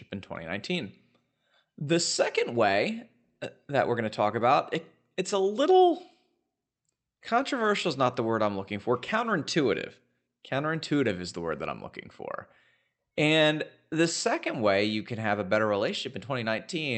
in 2019. The second way uh, that we're going to talk about, it, it's a little controversial is not the word I'm looking for, counterintuitive. Counterintuitive is the word that I'm looking for. And the second way you can have a better relationship in 2019